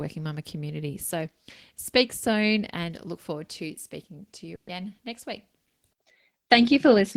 Working Mumma Community. So speak soon and look forward to speaking to you again next week. Thank you for listening